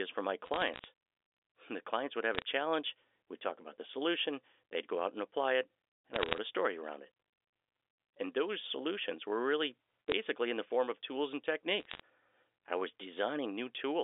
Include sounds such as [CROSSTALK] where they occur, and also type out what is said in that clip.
from my clients. [LAUGHS] The clients would have a challenge, we'd talk about the solution, they'd go out and apply it, and I wrote a story around it. And those solutions were really basically in the form of tools and techniques. I was designing new tools